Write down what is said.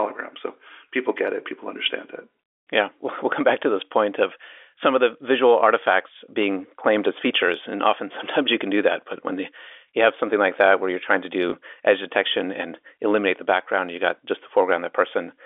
hologram. So people get it, people understand it. Yeah, we'll come back to this point of some of the visual artifacts being claimed as features, and often sometimes you can do that. But when the, you have something like that where you're trying to do edge detection and eliminate the background, you got just the foreground, that person,